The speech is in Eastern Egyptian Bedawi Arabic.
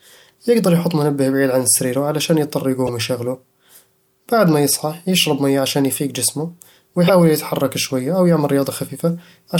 يقدر يحط منبه بعيد عن سريره علشان يضطر يقوم يشغله بعد ما يصحى، يشرب مية عشان يفيق جسمه، ويحاول يتحرك شوية أو يعمل رياضة خفيفة